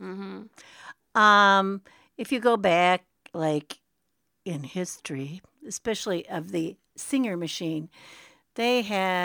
Mm-hmm. Um, if you go back like in history, especially of the Singer machine, they had